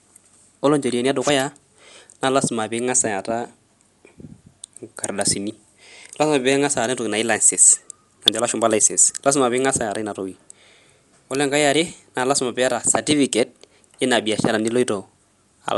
Yiolo njeriani edukuya naa lasima pee eng'as ataa nkardasini lasima pee eyata entoki naaji license najo elashumba license lasima pee eng'as ataa ena toki ore enkae are naa lasima pee eyata certificate eina siai nijo pee ilo